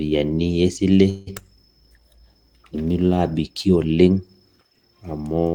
ropiyani esile nilo abikie oleng amu